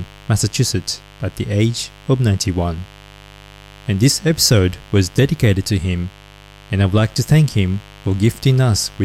Massachusetts, at the age of 91. And this episode was dedicated to him, and I would like to thank him for gifting us with